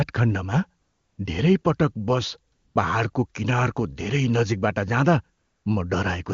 खण्डमा धेरै पटक बस पाहाडको किनारको धेरै नजिकबाट जाँदा म डराएको